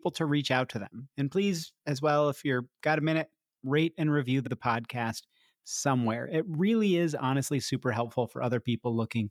to reach out to them. And please, as well, if you're got a minute, rate and review the podcast somewhere. It really is honestly super helpful for other people looking